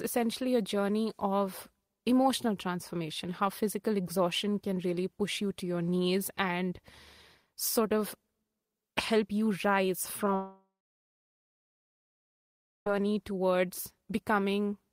essentially a journey of emotional transformation, how physical exhaustion can really push you to your knees and sort of help you rise from journey towards becoming